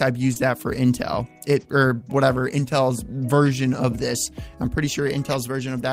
I've used that for Intel it or whatever Intel's version of this. I'm pretty sure Intel's version of that